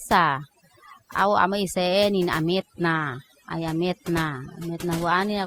sa. Awo ama esa enin ametna. Ay amertna. Ay metna huwa anin